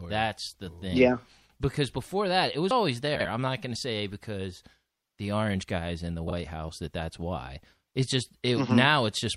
Oh, That's the oh, thing. Yeah. Because before that, it was always there. I'm not going to say because the orange guys in the White House that that's why. It's just it, mm-hmm. now it's just